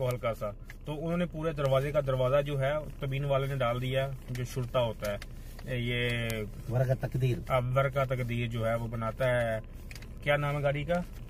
को हल्का सा तो उन्होंने पूरे दरवाजे का दरवाजा जो है तबीन वाले ने डाल दिया जो शुरता होता है ये वर्ग तकदीर अब वर्ग का तकदीर जो है वो बनाता है क्या नाम है गाड़ी का